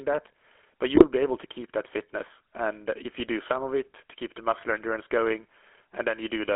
that. But you will be able to keep that fitness, and if you do some of it to keep the muscular endurance going, and then you do the